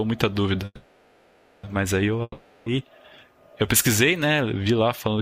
muita dúvida. Mas aí eu arrisquei eu pesquisei, né? Vi lá falando